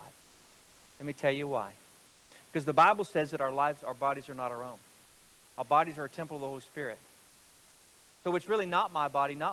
Let me tell you why. Because the Bible says that our lives, our bodies are not our own. Our bodies are a temple of the Holy Spirit. So it's really not my body, not